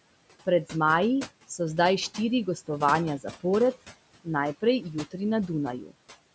Pred zmaji so zdaj štiri gostovanja zapored, najprej jutri na Dunaju.